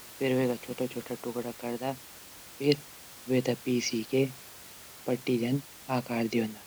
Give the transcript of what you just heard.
फिर वेका छुटा छुटा टुकडा करदा। फिर वेथे पीसी की पट्टी जन आकार दींद।